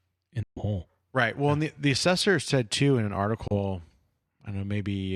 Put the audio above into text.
in hole. Right. Well, yeah. and the, the assessor said too in an article I don't know, maybe